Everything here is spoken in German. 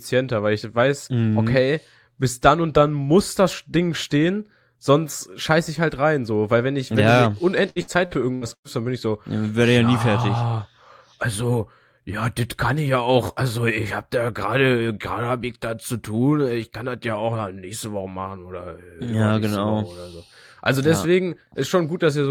effizienter, weil ich weiß, mhm. okay, bis dann und dann muss das Ding stehen sonst scheiße ich halt rein so, weil wenn ich wenn ja. du mir unendlich Zeit für irgendwas gibst, dann bin ich so, ja, werde ja nie fertig. Also ja, das kann ich ja auch. Also ich habe da gerade, gerade habe ich da zu tun. Ich kann das ja auch halt nächste Woche machen oder. Äh, ja, genau. Oder so. Also deswegen ja. ist schon gut, dass ihr so